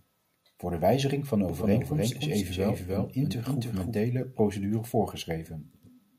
Voor de wijziging van de overeenkomst is evenwel een intergouvernementele procedure voorgeschreven.